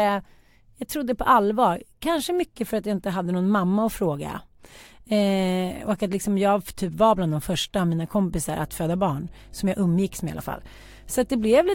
här, jag trodde på allvar. Kanske mycket för att jag inte hade någon mamma att fråga. Eh, och att liksom jag typ var bland de första av mina kompisar att föda barn. Som jag umgicks med i alla fall. Så att det blev